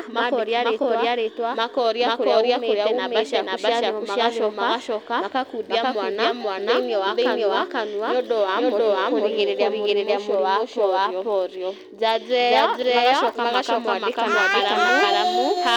makoria rĩĩtwa, makoria kũrĩa umĩte, namba ciaku cia thimũ, magacoka, makakundia mwana, thĩiniĩ wa kanua, nĩ ũndũ wa mũrimũ kũrigĩrĩria mũrimũ ũcio wa polio. Njanjo ĩyo, magacoka makamũandĩka na karamu,